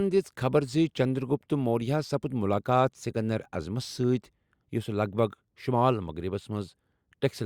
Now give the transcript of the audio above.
دِژ خبر زِ چندر گپت موریہ ہس سپُد مُلاقات سکندر اعظم ستۍ یۅسہٕ لگ بگ شمال مغربس منٛز